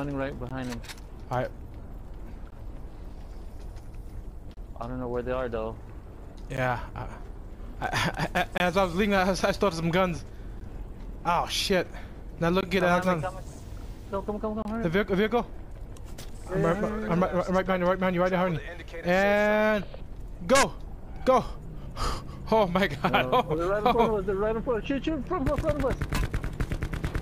running right behind him. Alright. I don't know where they are though. Yeah. I, I, I, as I was leaving, I, I started some guns. Oh shit! Now look at that. Come, come, come, come, hurry. The vehicle. vehicle. I'm right, I'm right, I'm right behind you, right behind you, right behind you. And go, go. Oh my god. Uh, oh, they're right in front of us, oh. they're right in front of us. Shoot, shoot, from front of us, front